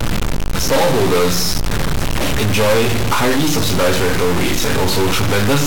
stallholders enjoyed highly subsidised rental rates and also tremendous